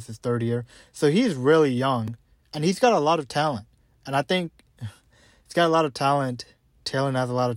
It's his third year, so he's really young, and he's got a lot of talent. And I think he's got a lot of talent. Talen has a lot of